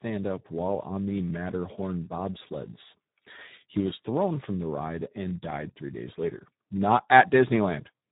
stand up while on the Matterhorn bobsleds. He was thrown from the ride and died three days later, not at Disneyland.